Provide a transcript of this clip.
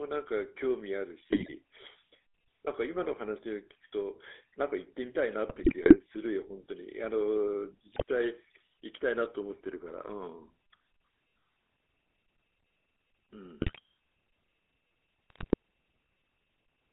なんか興味あるし、なんか今の話を聞くと、なんか行ってみたいなっていう気がするよ、本当に。あの、実際行きたいなと思ってるから。うん。うん。